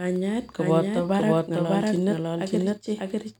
Kanyaet kopotoo paraak ,ngalalchineet ak kerichek.